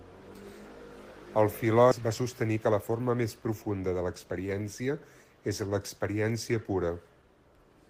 El filòsof va sostenir que la forma més profunda de l'experiència és l'experiència pura.